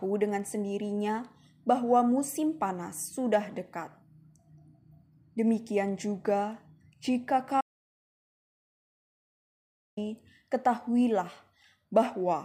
dengan sendirinya bahwa musim panas sudah dekat. Demikian juga, jika kamu ketahuilah bahwa